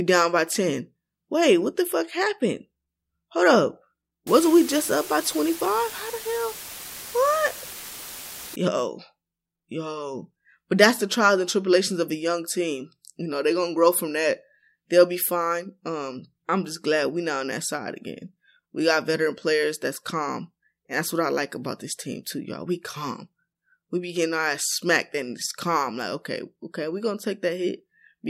down by 10. Wait, what the fuck happened? Hold up. Wasn't we just up by 25? How the hell? What? Yo. Yo. But that's the trials and tribulations of a young team. You know, they're going to grow from that. They'll be fine. Um, I'm just glad we are not on that side again. We got veteran players that's calm. And that's what I like about this team too, y'all. We calm. We be getting our ass smacked and it's calm. Like, okay, okay, we gonna take that hit.